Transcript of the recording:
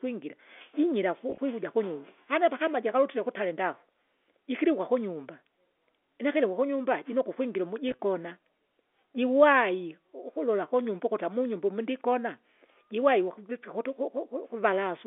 jikwingira jinyira ku- kwivuja kunyumba, hani hatakama jikalutile kutale ndaku, ikiliukwa kunyumba. Nakiliki kunyumba jinoko ukwingira umujikona, jiwai, ukulula kunymba ukuta amunyumba umu ndikona, jiwai woku visika ukutu ku- ku- ku- kuvarasu,